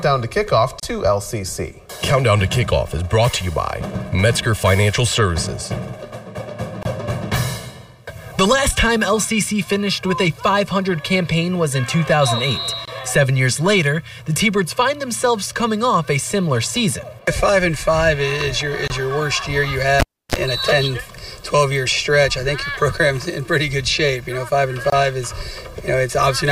to kickoff to LCC. Countdown to kickoff is brought to you by Metzger Financial Services. The last time LCC finished with a 500 campaign was in 2008. Seven years later, the T Birds find themselves coming off a similar season. Five and five is your is your worst year you have in a 10, 12 year stretch. I think your program's in pretty good shape. You know, five and five is, you know, it's obviously